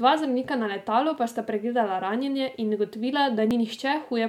Dva zdravnika na letalu pa sta pregledala ranjene in ugotovila, da ni nihče huje